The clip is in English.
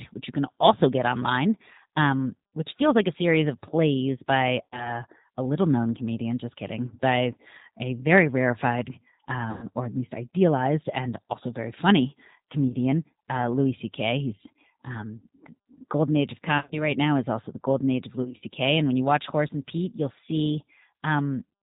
which you can also get online. Um, which feels like a series of plays by a little known comedian, just kidding, by a very rarefied, um, or at least idealized, and also very funny comedian, uh, Louis C.K. He's um, golden age of comedy right now is also the golden age of Louis C.K. And when you watch Horace and Pete, you'll see um,